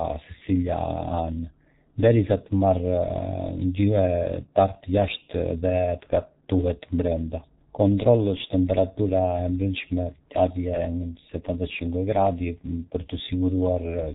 secila anë, derisa të marrë ngjyrë të artë jashtë dhe të gatuhet brenda. Kontrollo që temperatura e brendshme të arrijë në settantacinque gradë për t'u siguruar